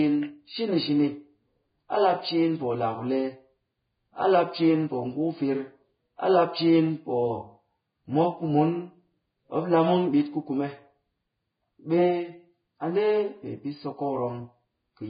shini shini. A lap ciin poo laa kulee a lap ciin poo ngu ku fir a lap ciin poo mop ku mun, mop la mun ɓit ku kume. Ɓe a ndee pee pɨ so kokorong kɨ